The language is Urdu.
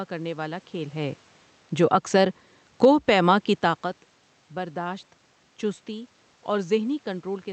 کرنے والا کھیل ہے، جو اکثر کوہ پیما کی طاقت، برداشت، چستی اور ذہنی کنٹرول کے